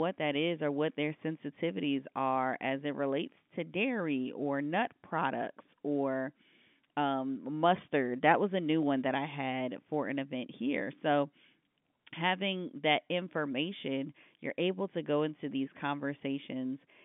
what that is or what their sensitivities are as it relates to dairy or nut products or um, mustard. That was a new one that I had for an event here. So, having that information you're able to go into these conversations